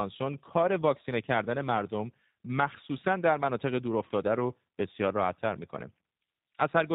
جانسون کار واکسینه کردن مردم مخصوصا در مناطق دورافتاده رو بسیار راحتتر میکنه اثرگذاری